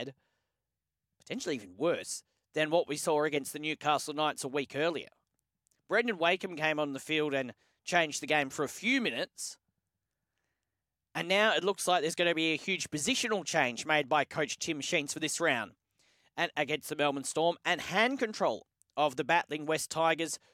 potentially even worse, than what we saw against the Newcastle Knights a week earlier. Brandon Wakeham came on the field and changed the game for a few minutes. And now it looks like there's going to be a huge positional change made by coach Tim Sheens for this round and against the Melbourne Storm and hand control of the battling West Tigers